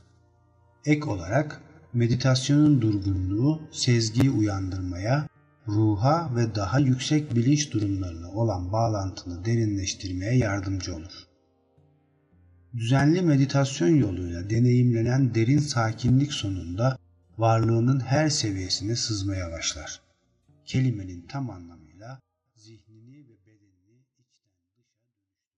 Ek olarak meditasyonun durgunluğu sezgiyi uyandırmaya, ruha ve daha yüksek bilinç durumlarına olan bağlantını derinleştirmeye yardımcı olur. Düzenli meditasyon yoluyla deneyimlenen derin sakinlik sonunda varlığının her seviyesine sızmaya başlar. Kelimenin tam anlamıyla zihnini ve bedenini içten dışa dönüştürür.